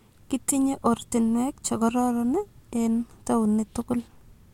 Kitinye ortinweek chekororon en tawuniit tugul